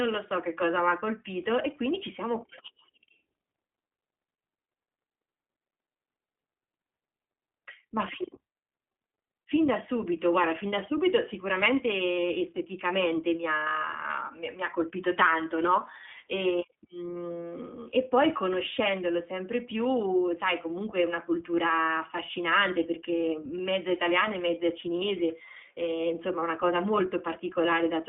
lo so che cosa mi ha colpito e quindi ci siamo conosciuti. Ma fin Fin da subito, guarda, fin da subito sicuramente esteticamente mi ha, mi- mi ha colpito tanto, no? E, mm, e poi conoscendolo sempre più, sai, comunque è una cultura affascinante perché mezza italiana e mezza cinese, eh, insomma, una cosa molto particolare da